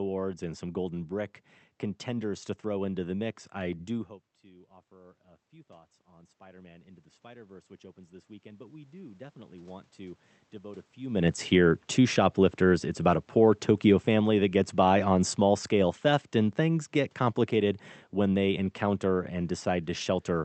awards and some Golden Brick contenders to throw into the mix, I do hope to offer a few thoughts on Spider Man Into the Spider Verse, which opens this weekend. But we do definitely want to devote a few minutes here to shoplifters. It's about a poor Tokyo family that gets by on small scale theft, and things get complicated when they encounter and decide to shelter